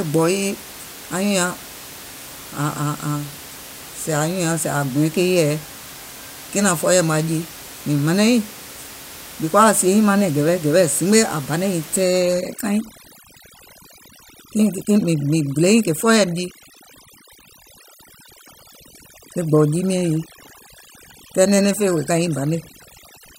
gbɔ̀u yii anyùùŋ nyaŋ àŋ àŋ àŋ sèè anyùùŋ nyaŋ sèè àŋ gbiɛŋ ke yɛ̀ɛ̀ɛ, kiŋ nàŋ fɔɔyɛ̀ìm wa jii, mìŋ mànàŋ nyiìŋ, because àŋ sìè nyiìŋ manɛ̀ŋ gɛ̀wɛgɛ̀wɛɛ̀ zimgbe, àŋ banàŋ nyiìŋ tɛ̀ɛ̀ kaiŋ. Mìŋ gbìlè nyiìŋ kè fɔɔìm jii. Ke gbɔ̀ù jii miɛ̀ŋ yii, kɛɛ nɛɛnɛŋ fè wèè ka nyiŋ banè.